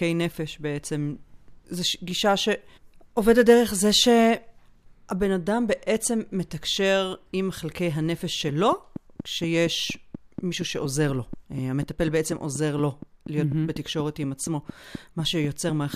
נפש בעצם, זו גישה שעובדת דרך זה שהבן אדם בעצם מתקשר עם חלקי הנפש שלו, כשיש מישהו שעוזר לו. Uh, המטפל בעצם עוזר לו להיות mm-hmm. בתקשורת עם עצמו, מה שיוצר מערכת